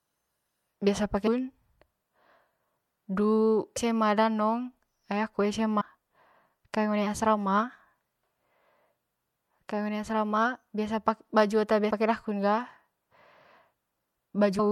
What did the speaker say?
biasa pake dakun du esema danong ai aku esema kaeng one asrama kaeng one asrama biasa baju ata biasa pake daku baju